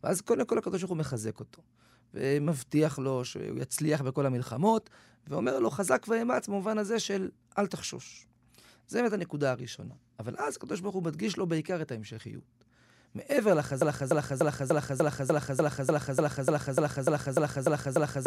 ואז קודם כל הקדוש ברוך הוא מחזק אותו. ומבטיח לו שהוא יצליח בכל המלחמות, ואומר לו חזק ואמץ במובן הזה של אל תחשוש. זו באמת הנקודה הראשונה. אבל אז הקדוש ברוך הוא מדגיש לו בעיקר את ההמשכיות. מעבר לחזק